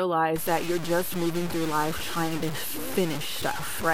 realize that you're just moving through life trying to finish stuff,